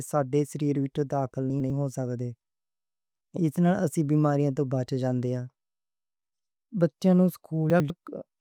ساڈے شریر وچ داخل نہیں ہو سکدیاں۔ ایہ ساڈے نوں بیماریوں توں بچاؤندا ہے۔ بچیاں نوں سکول